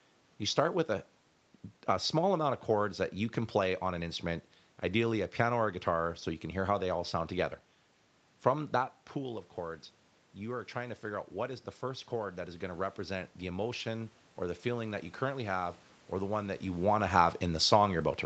You start with a, a small amount of chords that you can play on an instrument, ideally a piano or a guitar, so you can hear how they all sound together. From that pool of chords, you are trying to figure out what is the first chord that is going to represent the emotion or the feeling that you currently have or the one that you want to have in the song you're about to